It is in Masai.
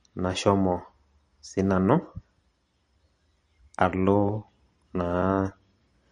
nashomo sinanu, alo naa